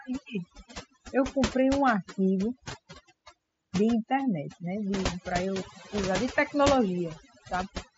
Aí eu comprei um artigo de internet, né? De, para eu usar de tecnologia, sabe?